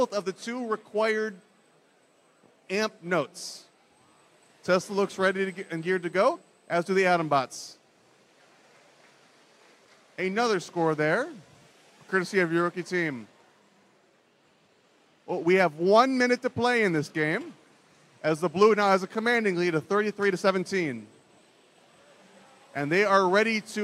of the two required amp notes. Tesla looks ready get, and geared to go, as do the Adambots. Another score there, courtesy of your rookie team. Well, we have one minute to play in this game, as the blue now has a commanding lead of 33 to 17. And they are ready to